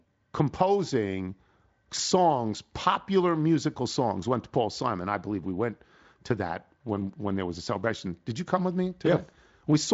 composing songs, popular musical songs, went to Paul Simon. I believe we went to that when, when there was a celebration. Did you come with me to yeah. that? We